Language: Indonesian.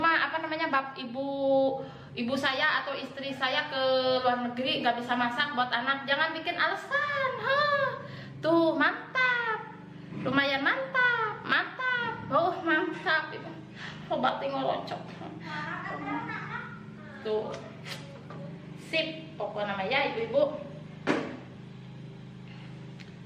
mah apa namanya bab ibu ibu saya atau istri saya ke luar negeri gak bisa masak buat anak jangan bikin alasan huh. tuh mantap lumayan mantap mantap oh mantap ibu oh batin ngorocok nah, ah. tuh sip pokoknya namanya ibu-ibu